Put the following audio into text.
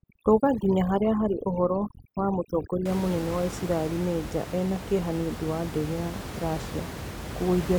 Ruga nginya haria harĩ uhoro wa Mũtongoria mũnene wa Isiraĩri Meja eena kĩeha nĩ ũndũ wa ndege ya russia kũgũithio